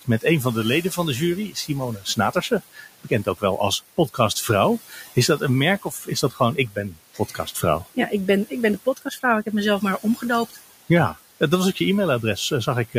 met een van de leden van de jury, Simone Snatersen. Bekend ook wel als podcastvrouw. Is dat een merk of is dat gewoon ik ben podcastvrouw? Ja, ik ben, ik ben de podcastvrouw. Ik heb mezelf maar omgedoopt. Ja, dat was ook je e-mailadres, eh, zag ik.